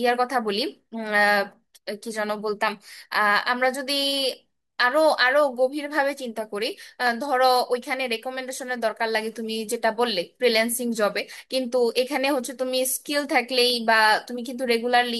ইয়ার কথা বলি উম, আহ, কি যেন বলতাম আহ, আমরা যদি আরো আরো গভীরভাবে চিন্তা করি আহ, ধরো ওইখানে রেকমেন্ডেশনের দরকার লাগে তুমি যেটা বললে ফ্রিল্যান্সিং জবে কিন্তু এখানে হচ্ছে তুমি স্কিল থাকলেই বা তুমি কিন্তু রেগুলারলি